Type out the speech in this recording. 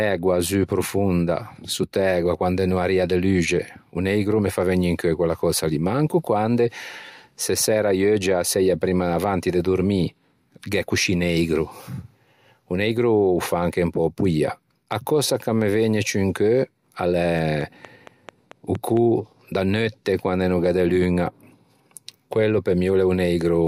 l'ægua zu profonda, sott'ægua quando no l'arria de luxe o neigro o me fa vegnî in cheu quella cösa lì ma anche quande se særa i euggi a-a seia primma, avanti de dormî gh'é coscì neigro. O neigro o fa anche un pö poia. A cösa ch'a me vëgne ciù in cheu a l'é o cô da neutte quande no gh'é de luña, quello pe mi o l'é o neigro